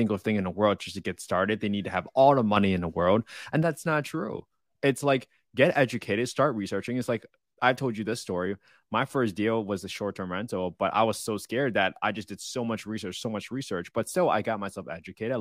thing in the world just to get started. They need to have all the money in the world, and that's not true. It's like get educated, start researching. It's like I've told you this story. My first deal was a short term rental, but I was so scared that I just did so much research, so much research. But still, I got myself educated. I